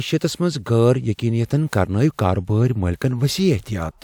معیشتس منز غیر یقینیتن کرنٲوۍ کاربٲرۍ مٲلِکن وسیع احتیاط